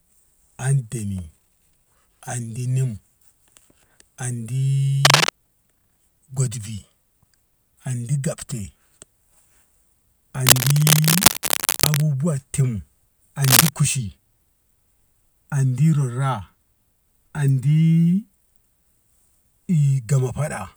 an demi andi nim, andi godbi andii gabte, andiii abubuwatim, andi kushi, andi rarra, andi gama rarra andiii gama fada